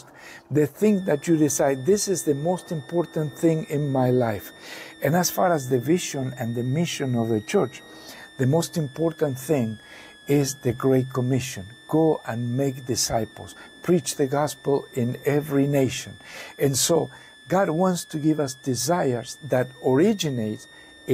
the thing that you decide, this is the most important thing in my life. And as far as the vision and the mission of the church, the most important thing is the Great Commission. Go and make disciples, preach the gospel in every nation. And so, God wants to give us desires that originate